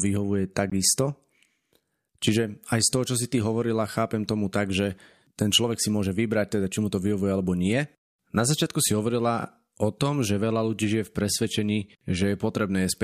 vyhovuje takisto. Čiže aj z toho, čo si ty hovorila, chápem tomu tak, že ten človek si môže vybrať, teda či mu to vyhovuje alebo nie. Na začiatku si hovorila o tom, že veľa ľudí žije v presvedčení, že je potrebné jesť